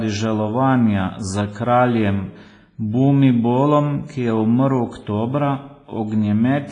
žalovanja za kraljem Bhumibolom, ki je umrl oktobra, ognjemeti